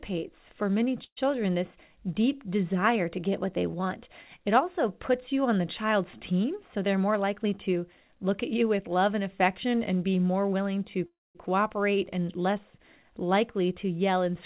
dissipates for many children this deep desire to get what they want. It also puts you on the child's team, so they're more likely to look at you with love and affection and be more willing to cooperate and less likely to yell and